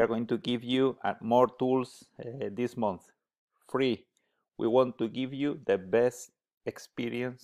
are going to give you uh, more tools uh, this month, free. We want to give you the best experience